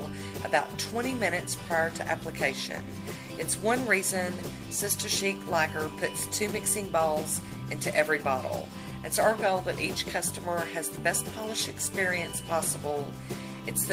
about 20 minutes prior to application. It's one reason Sista Chic Lacquer puts two mixing balls into every bottle. It's our goal that each customer has the best polish experience possible. It's the